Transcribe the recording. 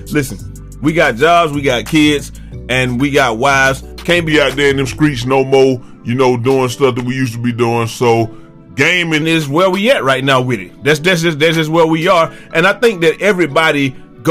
listen, we got jobs, we got kids, and we got wives. Can't be out there in them streets no more, you know, doing stuff that we used to be doing. So gaming is where we at right now with it. That's that's just that's just where we are. And I think that everybody